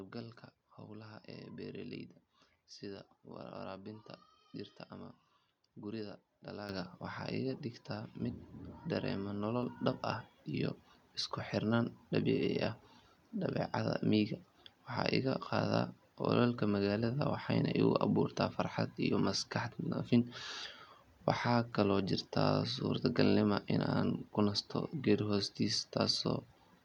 galka howlaha beeraleyda sida waraabinta dhirta ama guridda dalagga waxay iga dhigtaa mid dareema nolol dhab ah iyo isku xirnaan dabiici ah. Dabeecadda miyiga waxay iga qaadaa walwalka magaalada waxayna igu abuurtaa farxad iyo maskax nadiif ah. Waxaa kaloo jirta suurtagalnimada in aan ku nasto geed hoostiis taasoo iyaduna